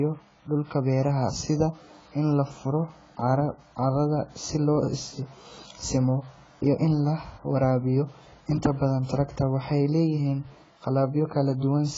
dhulka beerta, sida in la furo carrada, la simo, iyo in la waraabiyo. Inta badan tractors waxay leeyihiin qalabyo kala duwan